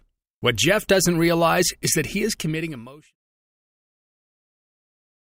What Jeff doesn't realize is that he is committing emotional suicide by way of unrealistic